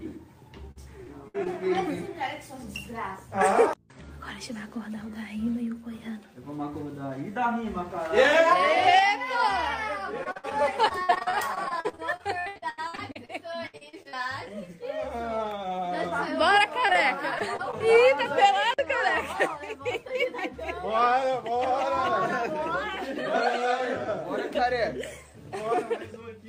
Mas o cara que sua desgraça! Ah. Agora a gente vai acordar o da rima e o goiano. Eu vou acordar e da rima, cara! Yeah! Bora, careca! Ih, tá pelado, careca! Bora, bora! Bora, bora careca! Bora, mais um aqui,